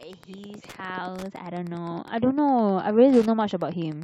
his house I don't know I don't know I really don't know much about him